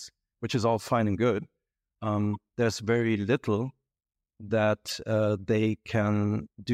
which is all fine and good, um, there's very little that uh, they can